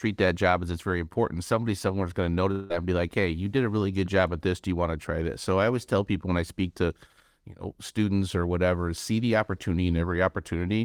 treat that job as it's very important, somebody somewhere's going to notice and be like, "Hey, you did a really good job at this. Do you want to try this?" So I always tell people when I speak to, you know, students or whatever, see the opportunity in every opportunity.